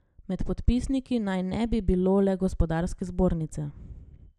Med podpisniki naj ne bi bilo le gospodarske zbornice.